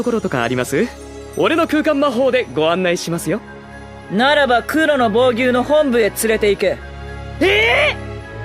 ころとかあります俺の空間魔法でご案内しますよならば黒の防牛の本部へ連れて行けええ